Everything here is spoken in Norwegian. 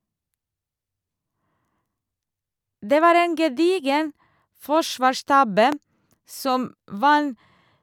Det var en gedigen forsvarstabbe, som Van